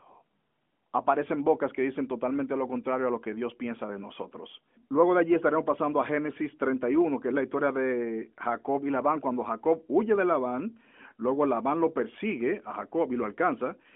aparecen bocas que dicen totalmente lo contrario a lo que Dios piensa de nosotros. Luego de allí estaremos pasando a Génesis 31, que es la historia de Jacob y Labán, cuando Jacob huye de Labán, luego Labán lo persigue a Jacob y lo alcanza,